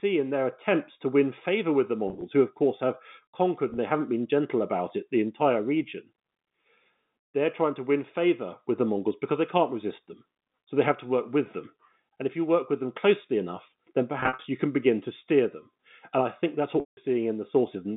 see in their attempts to win favor with the Mongols, who of course have conquered and they haven't been gentle about it the entire region. They're trying to win favor with the Mongols because they can't resist them, so they have to work with them. And if you work with them closely enough, then perhaps you can begin to steer them. And I think that's what seeing in the sources, and